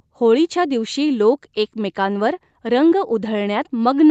होळीच्या दिवशी लोक एकमेकांवर रंग उधळण्यात मग्न